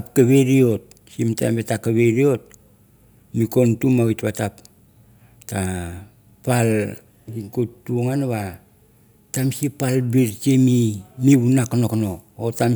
no kavir e lot sim time et ta ve kavir lot mi kuntum a wit na pal get to ve tamas i ror birti mi